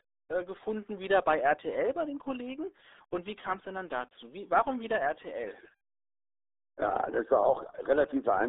äh, gefunden wieder bei RTL bei den Kollegen. Und wie kam es denn dann dazu? Wie, warum wieder RTL? Ja, das war auch relativ einfach.